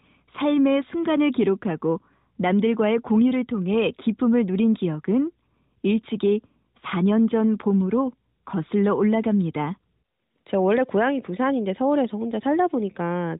삶의 순간을 기록하고 남들과의 공유를 통해 기쁨을 누린 기억은 일찍이 4년 전 봄으로 거슬러 올라갑니다. 제가 원래 고향이 부산인데 서울에서 혼자 살다 보니까